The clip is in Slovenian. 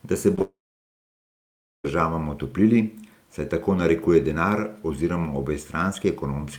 da se državama otoplili, saj tako narekuje denar oziroma obojestranski ekonomski